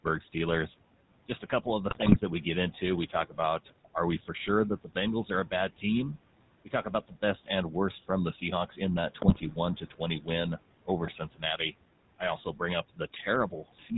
Steelers. Just a couple of the things that we get into. We talk about are we for sure that the Bengals are a bad team? We talk about the best and worst from the Seahawks in that 21 to 20 win over Cincinnati. I also bring up the terrible